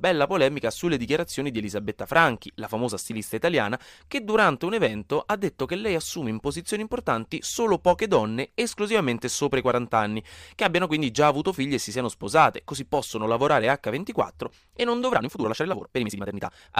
bella polemica sulle dichiarazioni di Elisabetta Franchi, la famosa stilista italiana, che durante un evento ha detto che lei assume in posizioni importanti solo poche donne esclusivamente sopra i 40 anni, che abbiano quindi già avuto figli e si siano sposate, così possono lavorare H24 e non dovranno in futuro lasciare il lavoro per i mesi di maternità